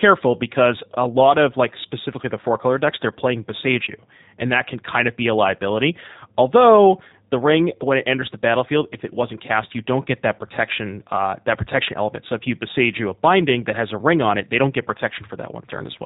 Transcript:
careful because a lot of like specifically the four color decks, they're playing you, and that can kind of be a liability. Although the ring, when it enters the battlefield, if it wasn't cast, you don't get that protection uh, that protection element. So if you you a binding that has a ring on it, they don't get protection for that one turn as